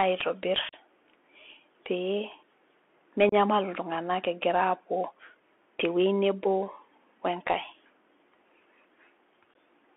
aitobirr pee memyamalu iltung'anak egira aapuo tewueji nebo wenkae.